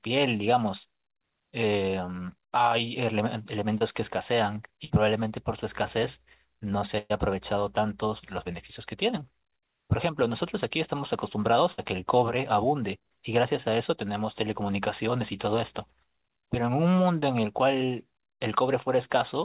piel, digamos, eh, hay ele- elementos que escasean y probablemente por su escasez no se haya aprovechado tantos los beneficios que tienen. Por ejemplo, nosotros aquí estamos acostumbrados a que el cobre abunde y gracias a eso tenemos telecomunicaciones y todo esto. Pero en un mundo en el cual el cobre fuera escaso,